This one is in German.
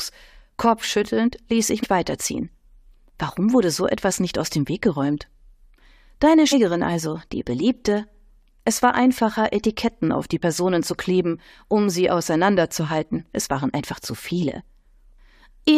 Kopfschüttelnd ließ ich mich weiterziehen. Warum wurde so etwas nicht aus dem Weg geräumt? Deine Schwägerin also, die Beliebte. Es war einfacher, Etiketten auf die Personen zu kleben, um sie auseinanderzuhalten. Es waren einfach zu viele.